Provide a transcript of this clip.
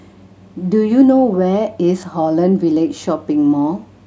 do you know where is Holland Village Shopping Mall